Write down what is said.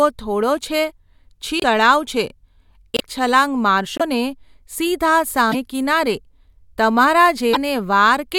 થોડો છે? છીછરું તળાવ છે, છલાંગ મારશો ને સીધા સામે કિનારે, તમારા જેવાને વાર